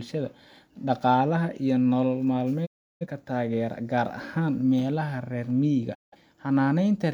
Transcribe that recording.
bulshada dhaqaalaha iyo nolol maalmeedka ka taageera, gaar ahaan meelaha reer miyiga Xanaaneynta